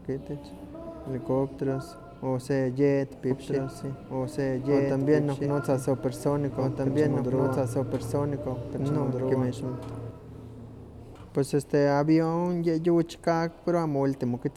que itech, helicopteros, o se yet pipixintzin. Wan también no kinotza supersónico, kachi modarowa. Inon nikinmixmati, pues este avión ye yuwi chikawak pero ye amo kualti mokezta